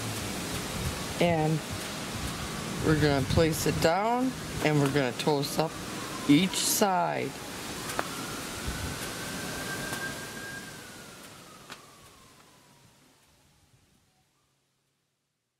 and we're going to place it down, and we're going to toast up each side.